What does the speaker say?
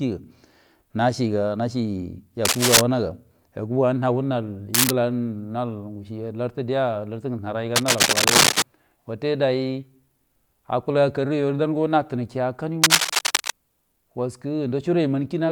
naciga naci yakubu gawon wo yakubu wani hagudu bilan nal larti dia naharai nga nal acula wuti dai acula kar re yero ngu naknu cha kakkinui wokki do ndot togudo kəa kie